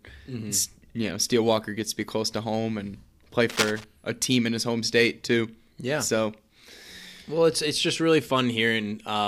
mm-hmm. you know, Steele Walker gets to be close to home and play for a team in his home state too. Yeah. So, well, it's it's just really fun hearing